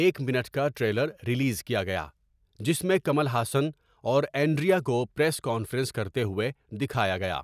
ایک منٹ کا trailer release کیا گیا، جس میں کمل حسن اور اینڈریا کو پریس کانفرنس کرتے ہوئے دیکھا گیا۔